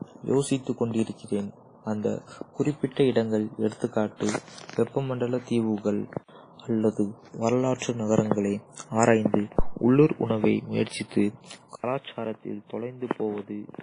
யோசித்துக்கொண்டிருக்கிறேன். அந்த குறிப்பிட்ட இடங்கள், எகா, வெப்பமண்டல தீவுகள் அல்லது வரலாற்று நகரங்களை ஆராய்ந்து, உள்ளூர் உணவை முயற்சித்து, கலாச்சாரத்தில் தொலைந்து போவது